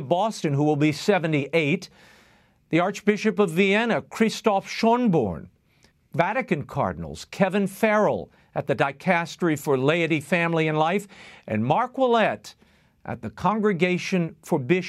of Boston, who will be 78, the Archbishop of Vienna, Christoph Schönborn, Vatican Cardinals, Kevin Farrell at the Dicastery for Laity, Family, and Life, and Marc Ouellet at the Congregation for